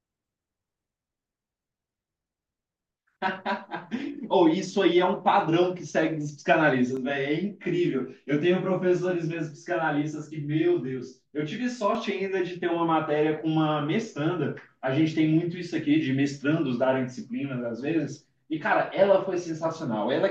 Ou isso aí é um padrão que segue dos psicanalistas, velho. É incrível. Eu tenho professores mesmo psicanalistas que, meu Deus, eu tive sorte ainda de ter uma matéria com uma mestranda. A gente tem muito isso aqui de mestrandos darem disciplinas às vezes. E, cara, ela foi sensacional. Ela